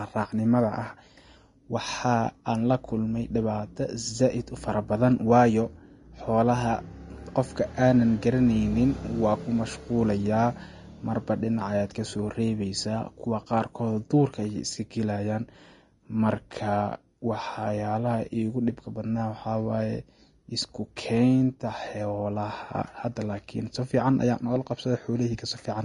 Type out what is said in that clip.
raac nimada ah waxaa aan la kulme dhibaato zaaid u fara badan waayo xoolaha qofka aanan garaneynin waa ku mashqulayaa ,marbo dhinac ayaad kasoo rebeysaa ,kuwa qaarkood duurka ayeey iska galayaan ,marka wax yaalaha iigu dhibka badnaa waxaa waaye ,isku keenta xoolaha hada laakin si fiican ayaan oola qabsade xoola heyga si fiican